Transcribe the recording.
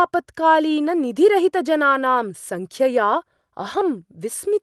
मूलभूतापत्कालीननिधिरहितजनानां सङ्ख्यया अहं विस्मितः